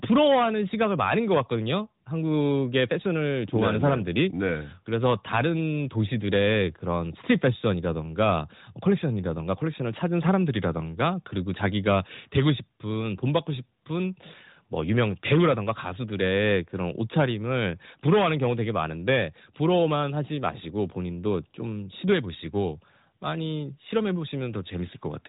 부러워하는 시각을 많은 것 같거든요. 한국의 패션을 좋아하는 네, 네. 사람들이. 네. 그래서 다른 도시들의 그런 스트릿 패션이라던가 뭐 컬렉션이라던가 컬렉션을 찾은 사람들이라던가 그리고 자기가 되고 싶은 본받고 싶은 뭐 유명 배우라던가 가수들의 그런 옷차림을 부러워하는 경우 되게 많은데 부러워만 하지 마시고 본인도 좀 시도해 보시고 많이 실험해 보시면 더 재밌을 것 같아요.